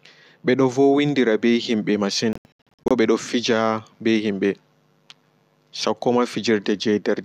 Ɓeɗo wowindira bee himɓe masin bo ɓe ɗo fija be himɓe sakkoma fijirde je nder